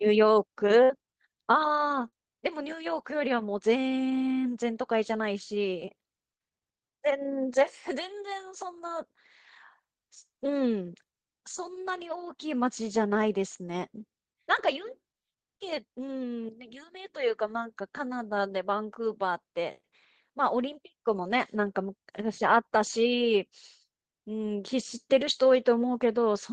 ニューヨークああでもニューヨークよりはもう全然都会じゃないし、全然、全然そんな、うん、そんなに大きい街じゃないですね。なんかユンけ、うん、で有名というか、なんかカナダでバンクーバーって、まあオリンピックもね、なんか昔あったし、うん、き知ってる人多いと思うけど、そ